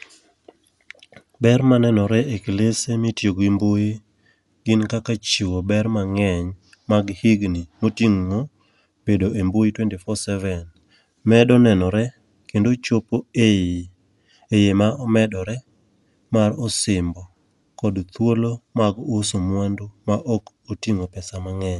Ber manenore e klese mitiyo gi mbui gin kaka chiwo ber mang'eny mag higni moting'o bedo e mbui twenty four seven, medo nenore kendo chopo eiye ma omedore ma osimbo kod thuolo mag uso mwandu ma ok oting'o pesa mang'eny.